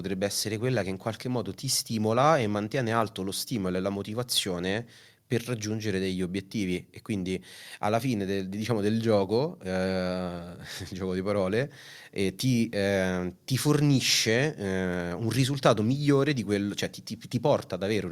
potrebbe essere quella che in qualche modo ti stimola e mantiene alto lo stimolo e la motivazione per raggiungere degli obiettivi e quindi alla fine del, diciamo, del gioco, eh, gioco di parole, eh, ti, eh, ti, fornisce eh, un risultato migliore di quello, cioè ti, ti, ti, porta ad avere un